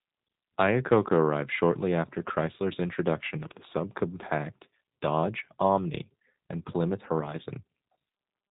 Iacocca arrived shortly after Chrysler's introduction of the subcompact Dodge Omni and Plymouth Horizon.